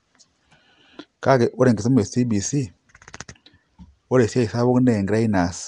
kake ore enkisuma e CBC ore esiai sapuk naa enkerai naas